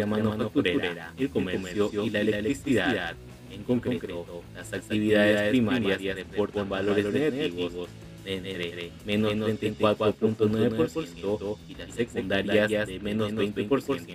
industria manufacturera, el comercio y la electricidad. En concreto, las actividades primarias reportan valores negativos de entre menos 34.9% y las secundarias de menos 20%.